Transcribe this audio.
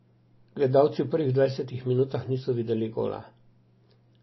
Gledalci v prvih dvajsetih minutah niso videli gola.